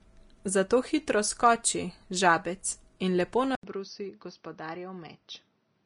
Zato hitro skoči, Žabec, in lepo nabrusi gospodarjev meč.